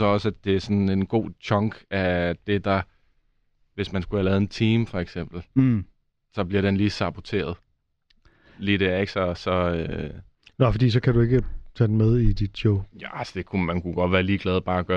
så også, at det er sådan en god chunk af det, der, hvis man skulle have lavet en team for eksempel, mm. så bliver den lige saboteret. Lige det er ikke så... så øh... Nå, fordi så kan du ikke tage den med i dit show. Ja, altså det kunne, man kunne godt være ligeglad bare at